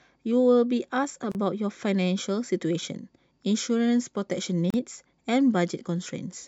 you will be asked about your financial situation insurance protection needs and budget constraints